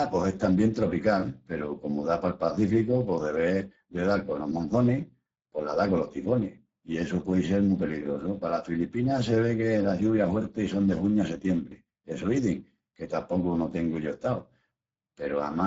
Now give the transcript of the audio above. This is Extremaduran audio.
pos es tamién tropical peru comu da pal pacíficu pos de ves de dal colos monzonis pos la da colos tifonis i essu puei sel mu peligrosu. Palas Filipinas se ve que las lluvias huertis son de juñu a setiembri, essu izin, que tapocu no tengu yo estau. Peru amás